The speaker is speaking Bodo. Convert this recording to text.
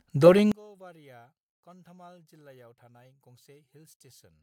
दरिंगबाड़ीया कंधमाल जिल्लायाव थानाय गंसे हिल स्टेशन।